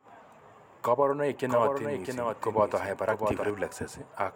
Kabarunoik chenoyotin missing koboto hyperactive reflexes ak